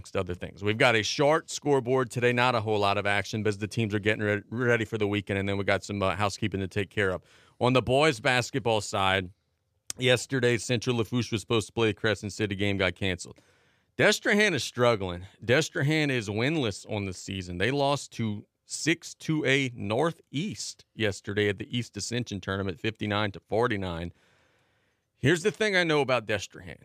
other things. We've got a short scoreboard today, not a whole lot of action, but the teams are getting re- ready for the weekend, and then we got some uh, housekeeping to take care of. On the boys' basketball side, yesterday Central Lafourche was supposed to play the Crescent City game, got canceled. Destrehan is struggling. Destrehan is winless on the season. They lost to 6 2A Northeast yesterday at the East Ascension Tournament, 59 to 49. Here's the thing I know about Destrehan,